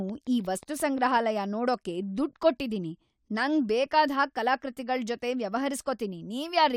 ಈ ವಸ್ತುಸಂಗ್ರಹಾಲಯ ನೋಡೋಕೆ ದುಡ್ಡ್‌ ಕೊಟ್ಟಿದೀನಿ, ನಂಗ್ ಬೇಕಾದ್ ಹಾಗೆ ಕಲಾಕೃತಿಗಳ್‌ ಜೊತೆ ವ್ಯವಹರಿಸ್ಕೊತೀನಿ. ನೀವ್ಯಾರ್ರೀ